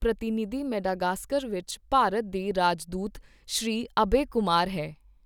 ਪ੍ਰਤਿਨਿੱਧੀ Madagascar ਵਿਚ ਭਾਰਤ ਦੇ ਰਾਜਦੂਤ ਸ਼੍ਰੀ ਅਭਏ ਕੁਮਾਰ ਹੈ